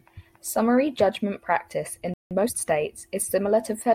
Summary-judgment practice in most states is similar to federal